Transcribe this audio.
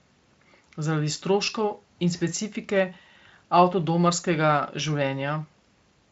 Zaradi stroškov in specifike avtodomarskega življenja.